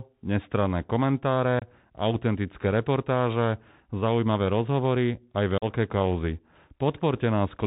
nestranné komentáre, autentické reportáže, zaujímavé rozhovory aj veľké kauzy. Podporte nás